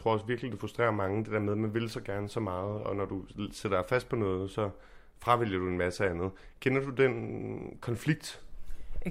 tror også virkelig, det frustrerer mange, det der med, at man vil så gerne så meget, og når du sætter dig fast på noget, så fravælger du en masse andet. Kender du den konflikt? Jeg